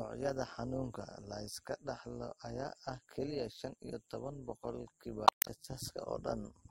Noocyada xanuunka la iska dhaxlo ayaa ah kaliya shan iyo toban boqolkiiba kiisaska oo dhan.